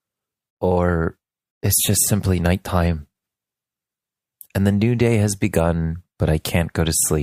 or it's just simply nighttime. And the new day has begun, but I can't go to sleep